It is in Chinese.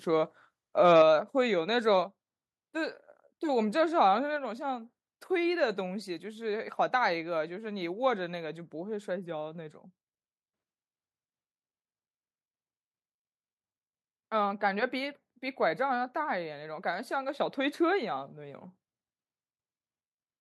说，呃，会有那种。对，对，我们这是好像是那种像推的东西，就是好大一个，就是你握着那个就不会摔跤那种。嗯，感觉比比拐杖要大一点那种，感觉像个小推车一样那种。